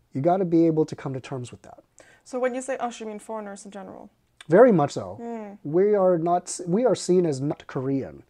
you got to be able to come to terms with that. So when you say us, you mean foreigners in general? Very much so. Mm. We are not. We are seen as not Korean.